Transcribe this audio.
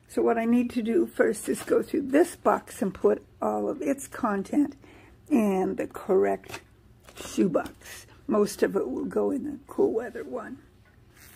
So what I need to do first is go through this box and put all of its content in the correct shoebox. Most of it will go in the cool weather one.